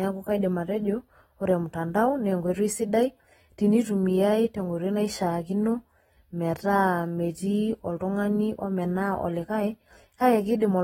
Neaku kaidim atejo ore mtandao neenkoitoi sidai tinitumiai tenkoitoi naishaakino metaa metii oltung'ani omenaa olikae kake keidim